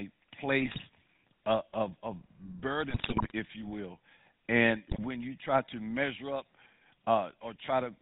a place uh, of, of burdensome, if you will. And when you try to measure up uh, or try to